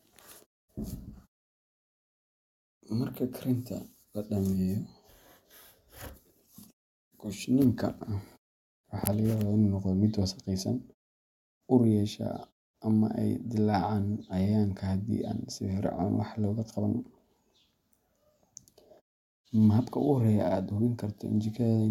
ama ee dilacan, marka